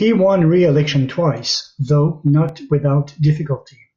won re-election twice, though not without difficulty.